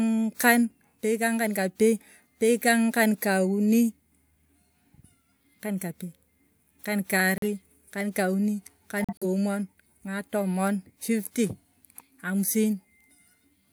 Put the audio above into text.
ng’akan apei ka ng’akan kapei, apei ka ng’akan kauni, ng’akan kapei, ng’akan karei, ng’akan kauni, ng’akan koomuon, ng’atomon fifty, amsin,